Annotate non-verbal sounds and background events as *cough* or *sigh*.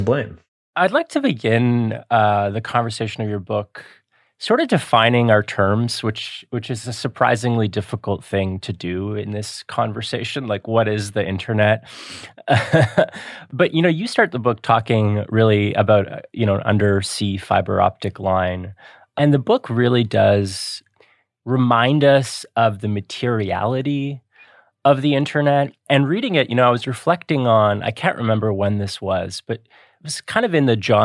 blame. I'd like to begin uh, the conversation of your book sort of defining our terms which which is a surprisingly difficult thing to do in this conversation like what is the internet *laughs* but you know you start the book talking really about uh, you know an undersea fiber optic line and the book really does remind us of the materiality of the internet and reading it you know i was reflecting on i can't remember when this was but it was kind of in the Jon